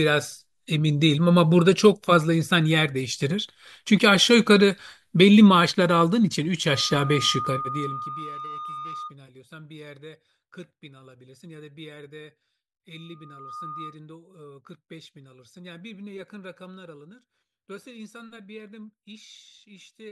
biraz emin değilim ama burada çok fazla insan yer değiştirir. Çünkü aşağı yukarı belli maaşlar aldığın için 3 aşağı 5 yukarı diyelim ki bir yerde 35 bin alıyorsan bir yerde 40 bin alabilirsin ya da bir yerde 50 bin alırsın diğerinde e, 45 bin alırsın. Yani birbirine yakın rakamlar alınır. Dolayısıyla insanlar bir yerde iş işte